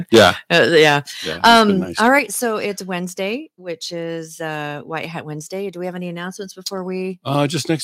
Yeah. Uh, yeah. yeah um, nice. All right. So it's Wednesday, which is uh, White Hat Wednesday. Do we have any announcements before we? Uh, just next